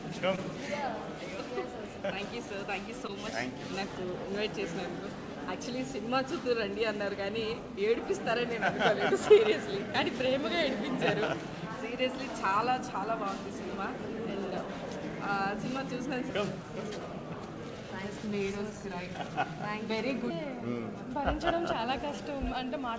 thank you sir thank you so much నాకు invite చేసినందుకు actually cinema చూద్దరు రండి అన్నారు కానీ ఏడిపిస్తారని నేను అనుకోలేదు సీరియస్లీ కానీ ప్రేమగా ఏడిపించారు సీరియస్లీ చాలా చాలా బాగుంది సినిమా అండ్ సినిమా చూసిన వెరీ గుడ్ భరించడం చాలా కష్టం అంటే మాటలు